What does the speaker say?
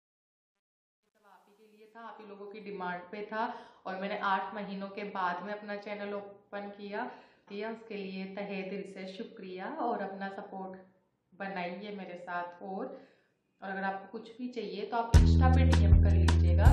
तो ये सब आप ही के लिए था आप ही लोगों की डिमांड पे था और मैंने आठ महीनों के बाद में अपना चैनल ओपन किया दिया उसके लिए तहे दिल से शुक्रिया और अपना सपोर्ट बनाइए मेरे साथ और और अगर आपको कुछ भी चाहिए तो आप इंस्टा पे डीएम कर लीजिएगा